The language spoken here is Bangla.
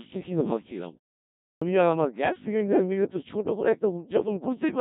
আসছে কিনা ভাবছিলাম। আমি আর আমার গ্যাস সিলিণ্ডার মিলে তো ছোট করে একটা উদযাপন করতেই